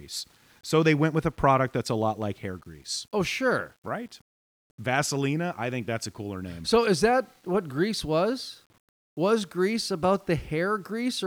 grease. So they went with a product that's a lot like hair grease. Oh, sure. Right? Vaselina, I think that's a cooler name. So is that what grease was? was grease about the hair grease